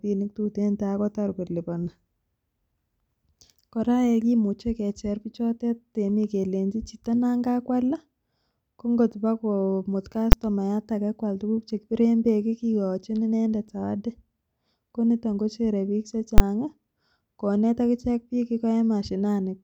rapinik tuten takotar kolipani, kora kimuche kecher bichotet temik kelenchi chito nangakwal kongot ipa komut kastomayat ake kwal tukuk chekibiren beek kikochin inendet sawadi koniton kochere biik chechang konet akichek biik iko en mashinani